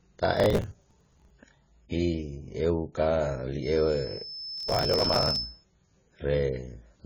pa'e i eu ka li eu wa aleo lama re